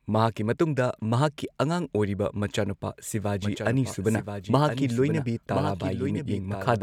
ꯃꯍꯥꯛꯀꯤ ꯃꯇꯨꯡꯗ ꯃꯍꯥꯛꯀꯤ ꯑꯉꯥꯡ ꯑꯣꯢꯔꯤꯕ ꯃꯆꯥꯅꯨꯄꯥ ꯁꯤꯕꯥꯖꯤ ꯑꯅꯤꯁꯨꯕꯅ ꯃꯍꯥꯛꯀꯤ ꯂꯣꯢꯅꯕꯤ ꯇꯔꯥꯕꯥꯏꯒꯤ ꯃꯤꯠꯌꯦꯡ ꯃꯈꯥꯗ